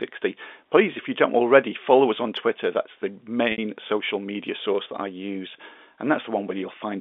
60. Please, if you don't already, follow us on Twitter. That's the main social media source that I use and that's the one where you'll find